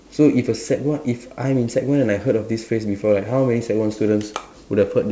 so if a sec one if I'm in sec one and I heard of this phrase before right how many sec one students would have heard